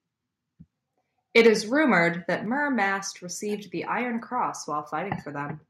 It is rumoured that Mir Mast received the Iron Cross while fighting for them.